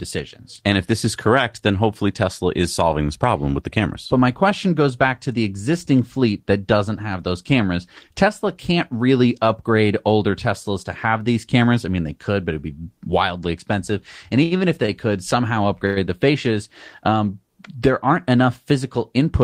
decisions. And if this is correct, then hopefully Tesla is solving this problem with with the cameras. But my question goes back to the existing fleet that doesn't have those cameras. Tesla can't really upgrade older Teslas to have these cameras. I mean, they could, but it'd be wildly expensive. And even if they could somehow upgrade the fascias, um, there aren't enough physical inputs